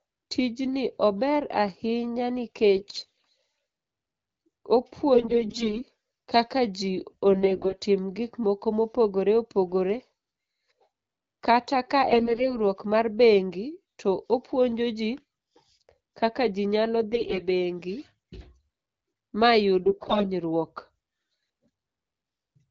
tijni ober ahinya nikech opuonjo jii kaka jii onego tim gikmoko mopogore opogore, kata ka en riwruok mar bengi to opuonji jii kaka jii nyalo dhi e bengi mayud konywuok.